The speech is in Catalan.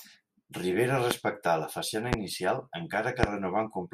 Ribera respectar la façana inicial encara que renovat